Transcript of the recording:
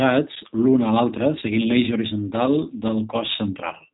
adossats l'un a l'altre seguint l'eix horitzontal del cos central.